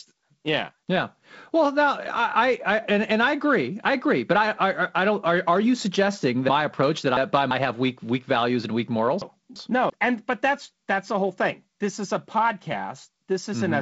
yeah. Yeah. Well, now I, I, I, and, and I agree. I agree. But I, I, I don't. Are, are you suggesting that by my approach that I have weak, weak values and weak morals? No. And but that's that's the whole thing. This is a podcast. This isn't mm-hmm.